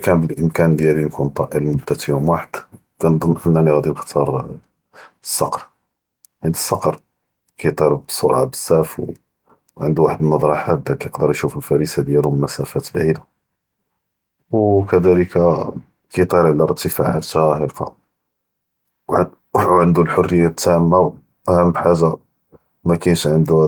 כאן באלאימכן דיאלי ניכון טאאר לללמדה יום אחד, כנדנ אנני ראדי נכ’תאר אלסקר, חית אלסקר כיטיר בסרעה בזאף ו ענדו וחד אלנצרה חדה כידר יישוף אלפריסה דיאלו מן מסافات בעידה, ו כדאלכ כיטיר עלא אירת’עפאת שאאהקה, ו ענדו אלחריה אלתאמה ו אהם חאגה מאכאיןש ענדו